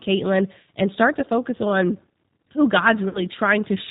Katelyn, and start to focus on who God's really trying to show